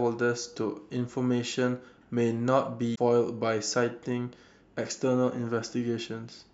shareholders to information may not be foiled by citing external investigations